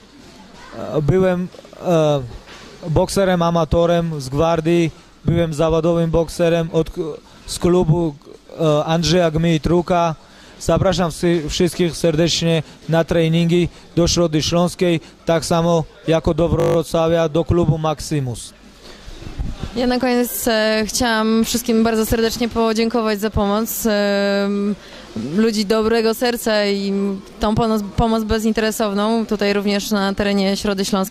E, byłem e, bokserem amatorem z Gwardii. Byłem zawodowym bokserem od, z klubu e, Andrzeja Gmitruka. Zapraszam wszystkich serdecznie na treningi do Środy Śląskiej, tak samo jako do Wrocławia, do klubu Maximus. Ja na koniec e, chciałam wszystkim bardzo serdecznie podziękować za pomoc. E, ludzi dobrego serca i tą pomoc, pomoc bezinteresowną, tutaj również na terenie Środy Śląskiej.